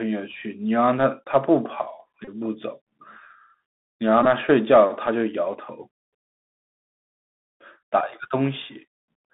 很有趣。你让他他不跑也不走，你让他睡觉，他就摇头。打一个